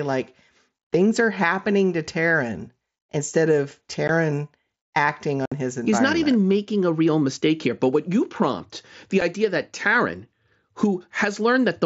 like things are happening to Taran instead of Taran acting on his He's not even making a real mistake here. But what you prompt, the idea that Taran, who has learned that the